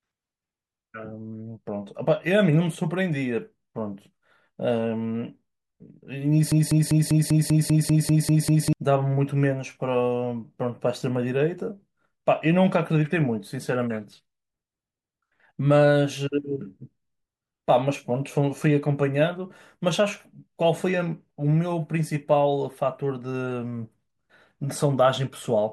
Hum, pronto. Opa, eu, a mim não me surpreendia. Pronto. Hum, inicialmente davam muito menos para, o- pronto, para a extrema-direita. Pá, eu nunca acreditei muito, sinceramente. Mas, pá, mas pronto, fui fui acompanhando. Mas acho qual foi a- o meu principal fator de, de sondagem pessoal?